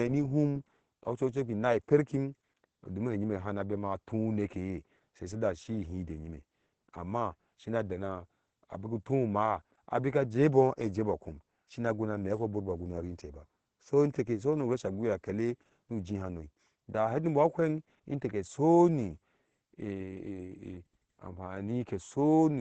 ni hum ochucek inai per kim dom he nyima ma sina bema amma tu nekeye a sisijasi hide nyime amma shina dena ubuku tu uma abi kaje bɔɔ aguna rin ntɛ ba so intɛ ke so nu vesa gbira kele nu jihano nda heti mbɔɔ apheng intr kr soni anpaninkeso nu.